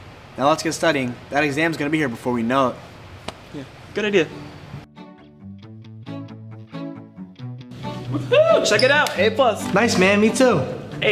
Now let's get studying. That exam's gonna be here before we know it. Yeah, good idea. Woohoo! Check it out, A+. plus. Nice, man, me too.